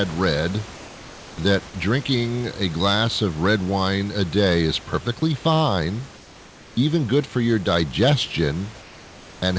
read that drinking a glass of red wine a day is perfectly fine, even good for your digestion, and